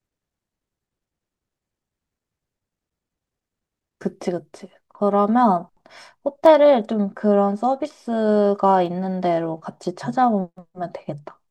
그치, 그치. 그러면 호텔을 좀 그런 서비스가 있는 데로 같이 찾아보면 되겠다.